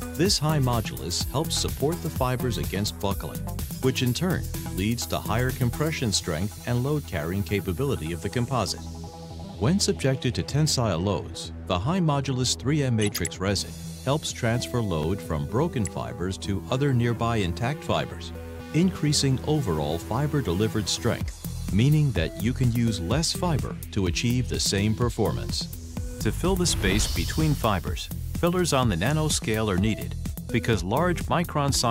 this high modulus helps support the fibers against buckling, which in turn leads to higher compression strength and load carrying capability of the composite. When subjected to tensile loads, the high modulus 3M matrix resin helps transfer load from broken fibers to other nearby intact fibers, increasing overall fiber delivered strength, meaning that you can use less fiber to achieve the same performance. To fill the space between fibers, fillers on the nanoscale are needed because large micron-sized